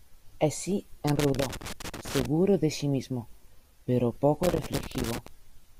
en sí es rudo, seguro de sí mismo, pero poco reflexivo.